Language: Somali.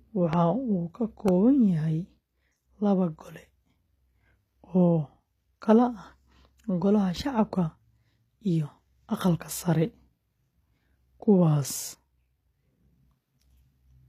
waxa uu ka kooban yahay laba gole oo kala ah Golaha Shacabka iyo Aqalka Sare, kuwaas